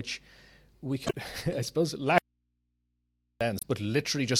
which we can, I suppose, lack sense, but literally just